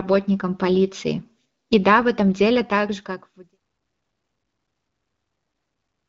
работникам полиции. И да, в этом деле, так же как в деле женщины из долины из Даллен, были предположения,